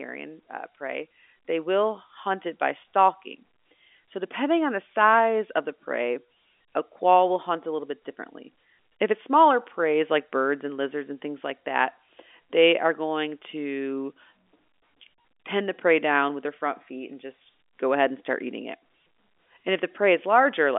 carrion uh, prey, they will hunt it by stalking. So, depending on the size of the prey, a quoll will hunt a little bit differently. If it's smaller preys like birds and lizards and things like that, they are going to pin the prey down with their front feet and just go ahead and start eating it. And if the prey is larger,